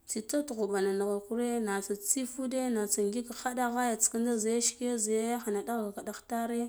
tsitsa tughu ɓana kune nasa tsif udeh natsi ngik khaɗita kinde ziya shike ziya yakhena dagh gaka dagh tare